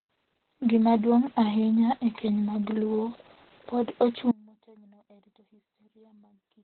Gima duong’ ahinya e keny mag Luo pod ochung’